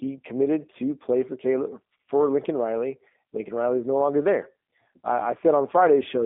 he committed to play for Caleb for Lincoln Riley. Lincoln Riley is no longer there. I, I said on Friday's show